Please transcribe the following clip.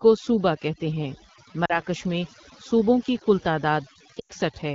کو صوبہ کہتے ہیں مراکش میں صوبوں کی کل تعداد اکسٹھ ہے۔